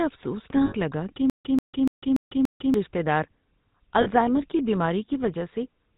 افسوسناک لگا کہ رشتہ دار الزائمر کی بیماری کی وجہ سے